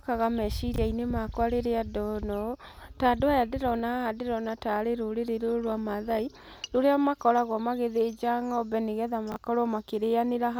gĩũkaga meciria-inĩ makwa rĩrĩ ndona ũũ, ta andũ aya ndĩrona haha ndĩrona ta arĩ rũrĩrĩ rũu rwa maathai, rũrĩa makoragwo magĩthĩnja ng'ombe nĩgetha makorwo makĩrĩanĩra